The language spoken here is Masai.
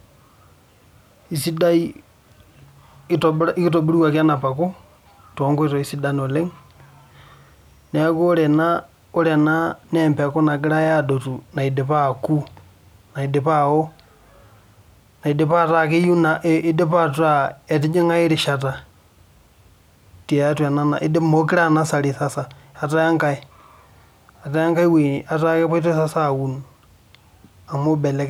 good way so this seedling that is being uproot is one that has been ripe and it is not nursery again and is being taken to another place